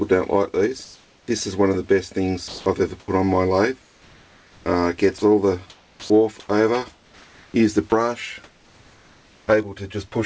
don't like these. This is one of the best things I've ever put on my lathe. Uh, gets all the swarf over. Use the brush, able to just push